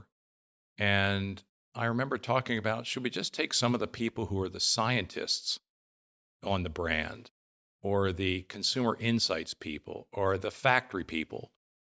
And I remember talking about should we just take some of the people who are the scientists on the brand, or the consumer insights people, or the factory people,